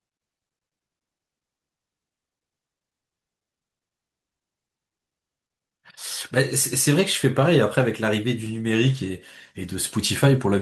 Bah, c'est c'est vrai que je fais pareil, après, avec l'arrivée du numérique et, et de Spotify pour la